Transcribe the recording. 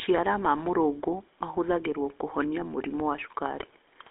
Maciara ma mũrũngũ nĩ mahũthagĩrũo kũhonia mũrimũ wa cukari.